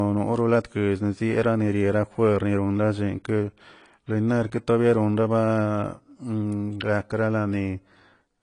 gorolatguch niseira riera fer kwelbadiena tobal ni storia chnelanii,